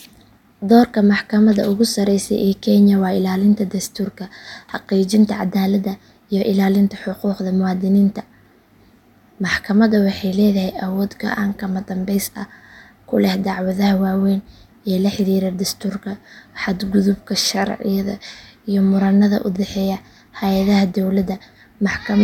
Doorka maxkamadda ugu sareysa ee kenya waa ilaalinta dastuurka, xaqiijinta cadaaladda iyo ilaalinta xuquuqda muwaadiniinta. Maxkamaddan waxay leedahay awood go’aan kama dambeys ah ku leh dacwadaha waaweyn ee la xiriira dastuurka, xadgudubka sharciyada, iyo murannada u dhexeeya hay’adaha dowladda. Maxkamadda